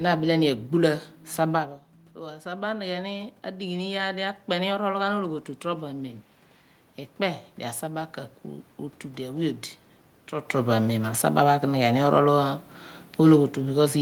na abile ni agbula saba pho ku asaba pho anegheni adigh ni iyaar di akpe ni otol ghen ologhioh torobo ahmem asaba anighe ni mol ologhiotu because